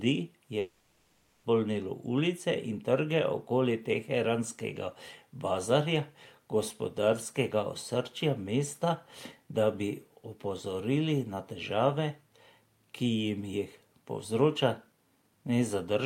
je zapolnilo ulice in trge okoli teheranskega bazarja, gospodarskega osrčja mesta, da bi opozorili na težave, ki jim jih povzroča nezadržno